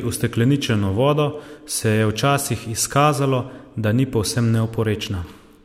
ustekleničeno vodo, se je včasih izkazalo, da ni povsem neoporečna.